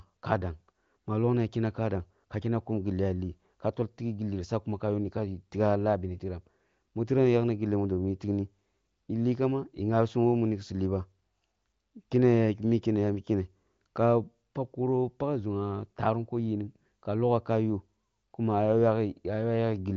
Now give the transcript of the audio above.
kadang, mwa lokni ka kya kadang ka kyeneh ka kum gilli ka li, ka kyeneh kuma ka tol teke gilliri kuma ka sa ka tigha ah lah ah bene tiram, boh tiram yakni gilli mudo ki tikni, eh li kamba eh gyabisumwoh muni su li ba, kene yami kene iya mi kene mi kene, ka pak kuro, ka pak zugha tarum ko yigin, ka logha ka yum kuma ah ywa yu ya yak gilla